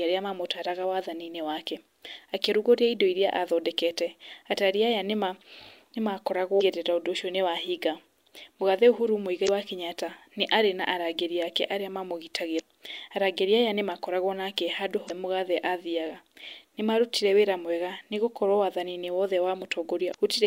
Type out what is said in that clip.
arĩa mamũtaraga wathaninĩ wake, akĩrugũriria indo iria athondeke atari aya nĩmakorwo gũtigĩrĩra ũndũ ũcio nĩwahinga, Mũgathe Uhuru Muigai wa Kenyatta nĩ arĩ na arangĩri ake arĩa mamũgitagĩra, arangĩri aya nĩmakoragwa nake handũ mũgathe arathiaga ,nĩmarutire wĩra wega nĩgũkorwo wathaninĩ wothe wamũtongoria gũtirĩ